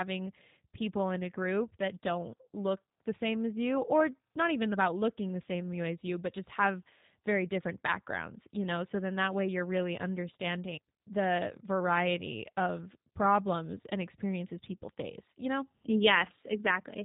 having people in a group that don't look the same as you or not even about looking the same way as you but just have very different backgrounds you know so then that way you're really understanding the variety of problems and experiences people face you know yes exactly